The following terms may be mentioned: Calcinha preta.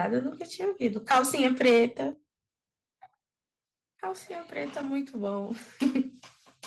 eu nunca tinha ouvido. Calcinha preta. Calcinha preta, é muito bom.